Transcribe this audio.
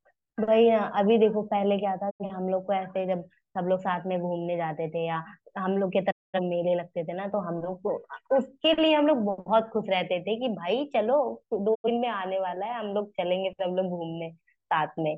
वही ना अभी देखो पहले क्या था हम लोग को ऐसे जब सब लोग साथ में घूमने जाते थे या हम लोग के मेले लगते थे ना तो हम लोग को उसके लिए हम लोग बहुत खुश रहते थे कि भाई चलो दो दिन में आने वाला है हम लोग चलेंगे सब लोग घूमने साथ में